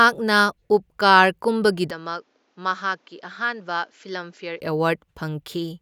ꯃꯍꯥꯛꯅ ꯎꯞꯀꯥꯔ ꯀꯨꯝꯕꯒꯤꯗꯃꯛ ꯃꯍꯥꯛꯀꯤ ꯑꯍꯥꯟꯕ ꯐꯤꯜꯂꯝꯐ꯭ꯌꯔ ꯑꯦꯋꯥꯔꯗ ꯐꯪꯈꯤ꯫